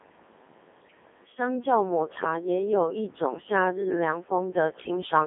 相較抹茶也有一種夏日涼風的清爽